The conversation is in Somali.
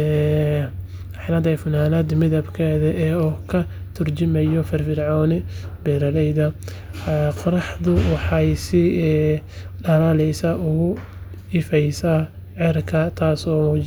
fananada midabkeeda yahay oo ka turjumaya fir firconi qoraxu waxee si dalaleysa ogu ifeysa cirka tas oo